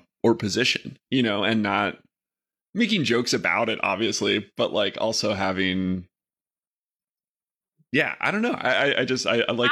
or position, you know, and not making jokes about it, obviously, but like also having. Yeah, I don't know. I I just I, I like